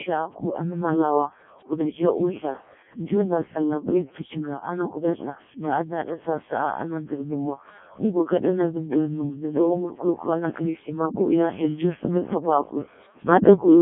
ko anɚ mala wa, huɗa ja o tla njo nda celebrate pichinga ana huɗatla nda ada ɗa chachaa ana ndɚ nɚu nɚu wa ɚngwa gaɗa nagɚ ndɚr nuwa ndɚ nda o mɚr koykoyo ana kristi, agɚ uya hyel jo sɚngɚr papakur ma ada gɚ uya